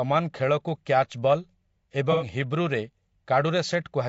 ସମାନ ଖେଳକୁ catch ball, ଏବଂ ହିବ୍ରୁରେ, କାଡୁରେଶେଟ୍ କୁହାଯାଏ